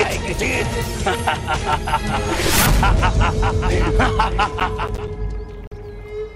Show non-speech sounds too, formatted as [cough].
की जीत। [laughs]